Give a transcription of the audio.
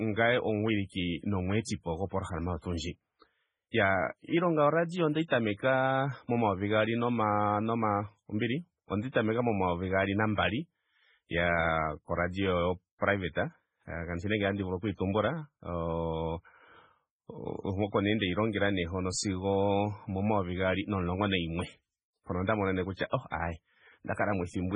ngame omuwiliki nomu etipo gopolohalama oyo tuu ndjika. Iya iilonga yo radio ondeyi tameka momayovi gaali noma noma. ombili. ondeyi tameka momayovi gaali nambali. yaa ko radio yo private kandi shi nee ngela otandi vulu okuyi tumbula. o- o- o- oko nee ndeyi longela hono sigo omomaovi gaali nomulongo nayimwe. Mpono onda mono nee kutya aayee onda kalamo ethimbo